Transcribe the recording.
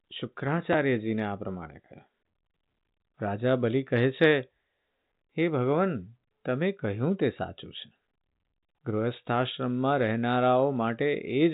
શુક્રાચાર્યજીને આ પ્રમાણે કહ્યું રાજા બલિ કહે છે હે ભગવાન તમે કહ્યું તે સાચું છે ગૃહસ્થાશ્રમમાં રહેનારાઓ માટે એ જ